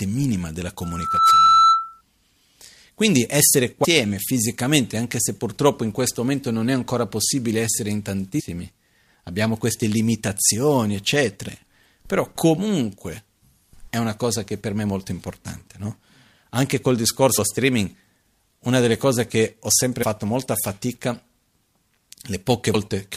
minima della comunicazione umana. Quindi essere qua insieme fisicamente, anche se purtroppo in questo momento non è ancora possibile essere in tantissimi, abbiamo queste limitazioni, eccetera, eh. però comunque è una cosa che per me è molto importante, no? Anche col discorso streaming, una delle cose che ho sempre fatto molta fatica, le poche volte che